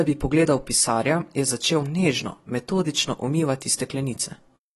bi pogledal pisarja, je začel nežno, metodično umivati steklenice.